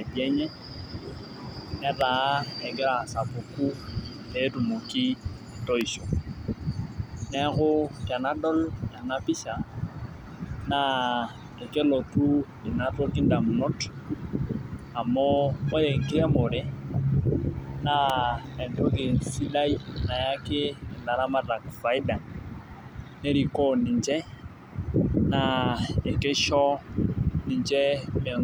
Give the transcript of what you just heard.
aji enye metaa egira asapuku pee etumoki atoisho. neeku tenadol ena pisha naa kelotu Ina toki damunot amu ore enkiremore naa entoki sidai nayaki ilaramatak faida, nerikoo ninche naa ekeisho, ninche